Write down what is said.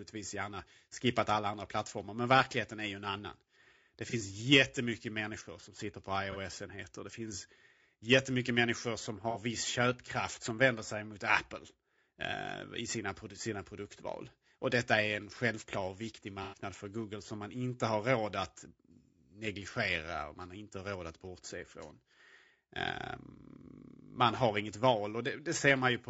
naturligtvis gärna skippat alla andra plattformar. Men verkligheten är ju en annan. Det finns jättemycket människor som sitter på iOS-enheter. Det finns jättemycket människor som har viss köpkraft som vänder sig mot Apple. Eh, i sina, sina produktval. Och detta är en självklar och viktig marknad för Google som man inte har råd att negligera och man har inte råd att bortse ifrån. Ehm, man har inget val och det, det, ser man ju på